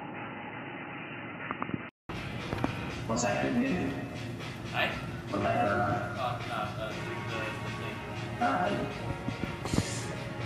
What's that going to do? Hey? that going to do?